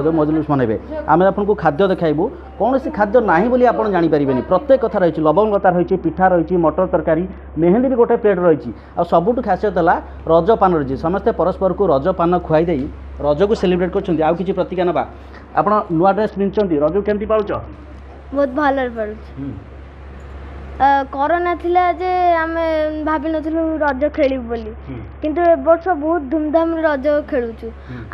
মজলুস মনেবে আমি আপনার খাদ্য দেখাইবু কৌশি খাদ্য না বলে আপনার জাঁপারে প্রত্যেক কথা রয়েছে লবঙ্গতা রয়েছে পিঠা রয়েছে মটর তরকারি মেহেন্দি বি গোটে প্লেট রয়েছে আবুঠু খাসিয়ত হল রজ পান রয়েছে সমস্তে পরস্পরক পান খুয়াই দিয়ে রজকু সেলিব্রেট করছেন আউ কিছু প্রতীকা নেবা আপনার নূয়া ড্রেস পিঁধি রজ কেমি পাড়ুছ ବହୁତ ଭଲରେ ପଡ଼ୁଛି କରୋନା ଥିଲା ଯେ ଆମେ ଭାବିନଥିଲୁ ରଜ ଖେଳିବୁ ବୋଲି କିନ୍ତୁ ଏ ବର୍ଷ ବହୁତ ଧୁମଧାମରେ ରଜ ଖେଳୁଛୁ